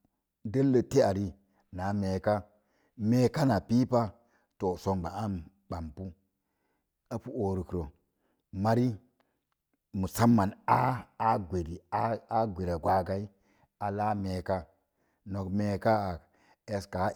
delle té ari naa mee ka. Méé ka na pipa to songbə aam gban tu a pu orik rə mari mussam man áá gweri aa gweri gwaas gai a la meeka nok mee ka ak eskaa